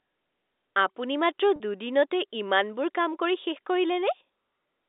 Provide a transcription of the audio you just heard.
আপুনি মাত্ৰ দুদিনতে ইমানবোৰ কাম কৰি শেষ কৰিলেনে?